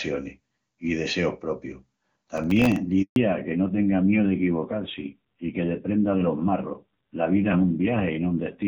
passionis i deseus propius. Tamién l'izía que no tenga mieu d'equivocal-si i que deprenda delos marrus. La vida es un viagi i no un destinu.